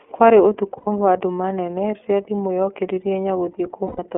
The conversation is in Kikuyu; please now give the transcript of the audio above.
Kwarĩ ũtuko wa nduma nene, rĩrĩa thimũ yokeririe Nyanguthie kuuma